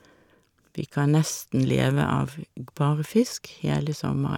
Vi kan nesten leve av g bare fisk hele sommeren.